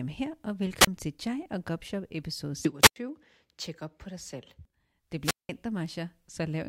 her, og velkommen til Jai og Gopshop episode 27, Tjek op på dig selv. Det rent masha, så lav